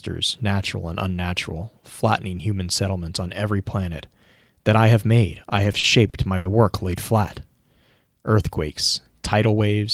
natural and unnatural, flattening human settlements on every planet that I have made, I have shaped my work laid flat. Earthquakes, tidal waves,